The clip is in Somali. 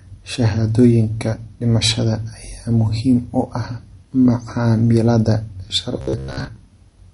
Shahaadooyinka dhimashada ayaa muhiim u ah macaamilada sharciga ah.